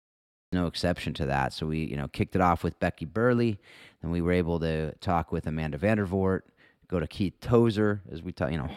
no exception to that. So we you know kicked it off with Becky Burleigh, then we were able to talk with Amanda Vandervoort, go to Keith Tozer as we talk, you know